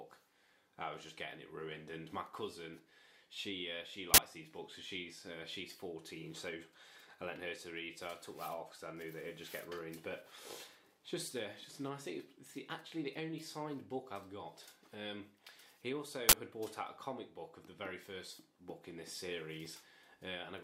book. I was just getting it ruined, and my cousin, she uh, she likes these books. So she's uh, she's 14, so I lent her to read, so I took that off because I knew that it'd just get ruined. But it's just, uh, just nice. It's the, actually the only signed book I've got. Um, he also had bought out a comic book of the very first book in this series, uh, and I